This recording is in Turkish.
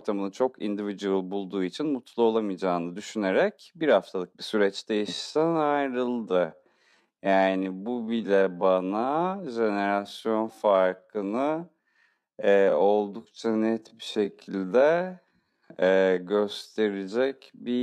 ortamını çok individual bulduğu için mutlu olamayacağını düşünerek bir haftalık bir süreçte işten ayrıldı. Yani bu bile bana jenerasyon farkını e, oldukça net bir şekilde e, gösterecek